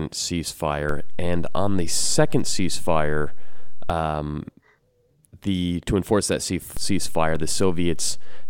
ceasefire. And on the second ceasefire, um, the to enforce that ceasefire, the Soviets